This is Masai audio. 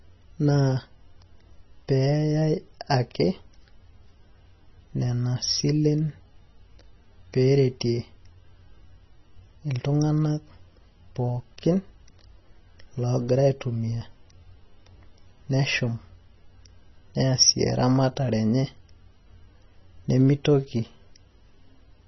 Naa, peyai ake nena silen peretie iltung'anak pookin logira aitumia, neshum, neesie eramatare enye, nimitoki